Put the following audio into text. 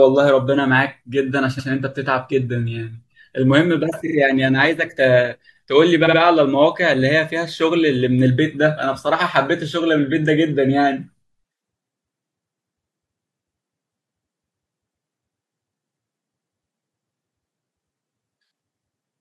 والله ربنا معاك جدا عشان انت بتتعب جدا يعني المهم بس يعني انا عايزك ت... تقول لي بقى على المواقع اللي هي فيها الشغل اللي من البيت ده انا بصراحة حبيت الشغل من البيت ده جدا يعني